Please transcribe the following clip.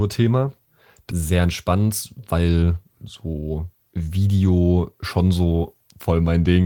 Klausurthema. sehr entspannt, weil so Video schon so voll mein Ding